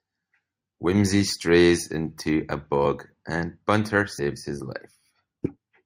Wimsey strays into a bog, and Bunter saves his life.